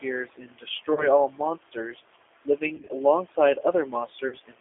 appears in "Destroy All Monsters", living alongside other monsters in